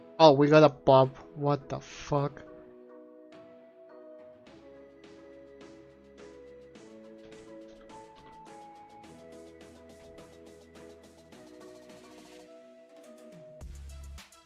Oh, we got a pop. What the fuck?